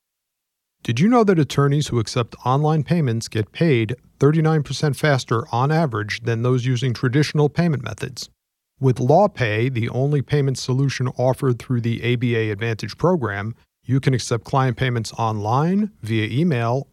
Did you know that attorneys who accept online payments get paid 39% faster on average than those using traditional payment methods? With LawPay, the only payment solution offered through the ABA Advantage program, you can accept client payments online, via email,